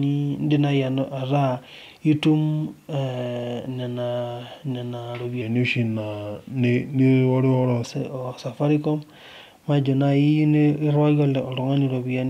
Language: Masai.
naai ataa itum ee nena ropiyiani oshi naa niworiworo osafarikom, matejo naai niriwaki oltungani iropiyiani